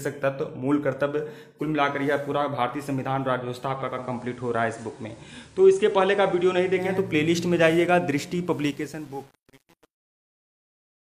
तत्व मूल कर्तव्य कुल मिलाकर यह पूरा भारतीय संविधान राज्य व्यवस्था आपका कंप्लीट हो रहा है इस बुक में तो इसके पहले का वीडियो नहीं देखे हैं तो प्ले में जाइएगा Drishti publication book Drishti publication book के नाम से प्ले